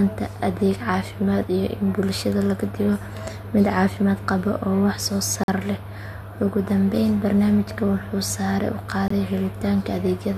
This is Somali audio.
la'aanta adeeg caafimaad iyo in bulshada laga dhigo mid caafimaad qaba oo wax soo saar leh. Ugu dambayn barnaamijkan wuxuu sare u qaaday helitaanka adeegyada